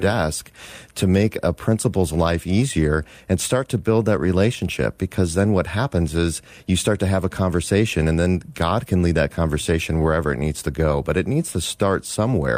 desk to make a principal's life easier and start to build that relationship because then what happens is you start to have a conversation and then God can lead that conversation wherever it needs to go. But it needs to start somewhere